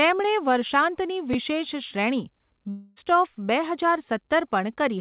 તેમણે વર્ષાંતની વિશેષ શ્રેણી, બેસ્ટ ઓફ બે હજાર સત્તર પણ કરી